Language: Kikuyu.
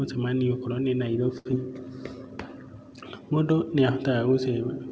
mũcemanio okorwo Nairobi mũndũ nĩahotaga